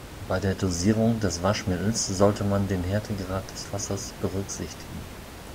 Bei der Dosierung des Waschmittels sollte man den Härtegrad des Wassers berücksichtigen.